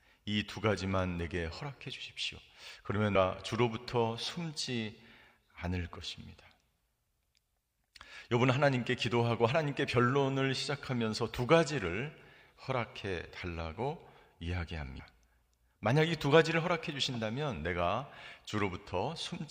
이두 가지만 내게 허락해 주십시오. 그러면 내가 주로부터 숨지 않을 것입니다. 여분 하나님께 기도하고 하나님께 변론을 시작하면서 두 가지를 허락해 달라고 이야기합니다. 만약 이 두 가지를 허락해 주신다면 내가 주로부터 숨지